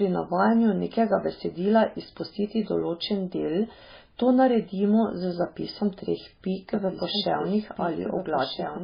pri navajanju nekega besedila izpustiti določen del, to naredimo z zapisom treh pik v poševnih ali oglatih